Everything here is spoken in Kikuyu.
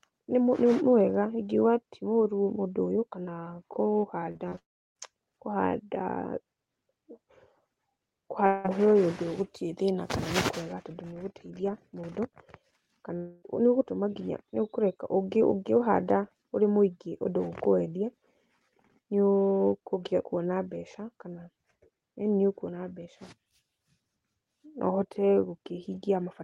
nĩ mwega ingiuga ti mũru ũndũ ũyũ kana kũhanda, kũhanda mũhĩa ũyũ gũtirĩ thĩna kana nĩ kwega tondũ nĩ ũgũteithia mũndũ. Kana nĩ ũgũtũma nginya, nĩ ũkũreka, ũngĩ ũhanda ũrĩ mũingĩ ũndũ ũkũwendia nĩ ũkũgĩa kuona mbeca kana , ĩĩni nĩ ũkuona mbeca na uhote kũhingia